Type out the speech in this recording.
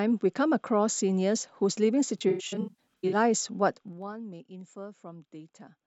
we come across seniors whose living situation belies what one may infer from data